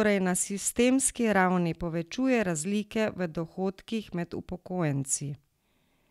torej na sistemski ravni povečuje razlike v dohodkih med upokojenci.